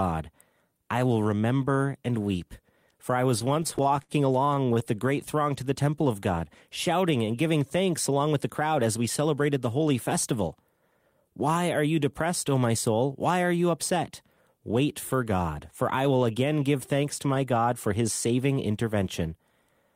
God? I will remember and weep. For I was once walking along with the great throng to the temple of God, shouting and giving thanks along with the crowd as we celebrated the holy festival. Why are you depressed, O my soul? Why are you upset? Wait for God, for I will again give thanks to my God for his saving intervention.